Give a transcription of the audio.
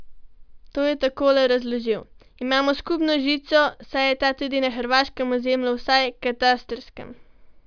To je takole razložil: "Imamo skupno žico, saj je ta tudi na hrvaškem ozemlju, vsaj katastrskem.